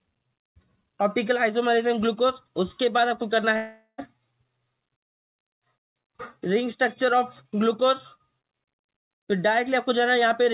optical isomerism glucose उसके बाद आपको करना पर रिंग स्ट्रक्चर ऑफ ग्लूकोज फिर डायरेक्टली आपको जाना है यहां पे